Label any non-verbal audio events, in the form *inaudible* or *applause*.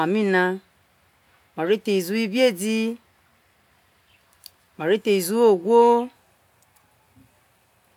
mi na ma re the iziowo ibiedi *hesitation* mare the iziwo ogwo